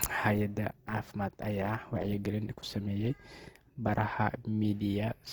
hay'adaha caafimaadka ayaa wacyigelin ka sameeyay baraha media